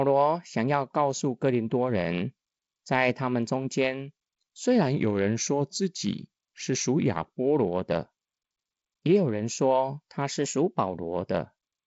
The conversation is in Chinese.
罗想要告诉哥林多人，在他们中间，虽然有人说自己是属亚波罗的，也有人说他是属保罗的，